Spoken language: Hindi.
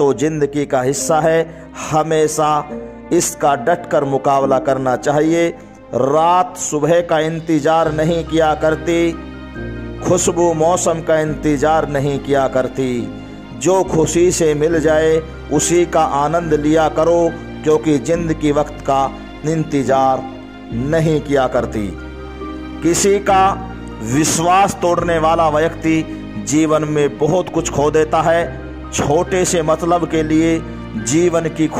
तो जिंदगी का हिस्सा है हमेशा इसका डटकर मुकाबला करना चाहिए रात सुबह का इंतजार नहीं किया करती खुशबू मौसम का इंतजार नहीं किया करती जो खुशी से मिल जाए उसी का आनंद लिया करो क्योंकि जिंदगी वक्त का इंतजार नहीं किया करती किसी का विश्वास तोड़ने वाला व्यक्ति जीवन में बहुत कुछ खो देता है छोटे से मतलब के लिए जीवन की